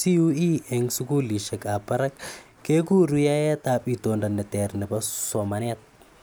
CUE eng sukulishek ap barak kekuru yaeet ab itondo neter nebo soolmanet.